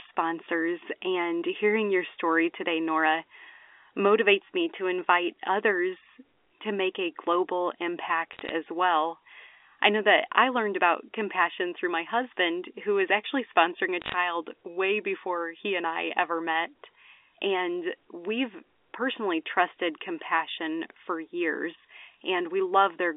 sponsors. And hearing your story today, Norah, motivates me to invite others to make a global impact as well. I know that I learned about compassion through my husband, who was actually sponsoring a child way before he and I ever met. And we've personally trusted compassion for years, and we love their